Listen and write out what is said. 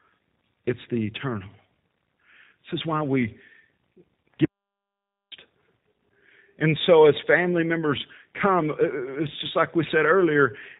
it's the eternal. This is why we give And so, as family members come, uh, uh, it's just like we said earlier,